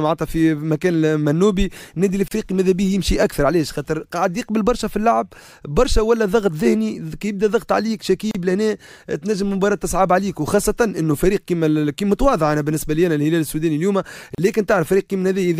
معناتها في مكان منوبي النادي الفريق ماذا به يمشي اكثر علاش خاطر قاعد يقبل برشا في اللعب برشا ولا ضغط ذهني كي يبدا ضغط عليك شكيب لهنا تنجم مباراه تصعب عليك وخاصه انه فريق كيما كيما تواضع انا بالنسبه لي انا الهلال السوداني اليوم لكن تعرف فريق كيما هذا اذا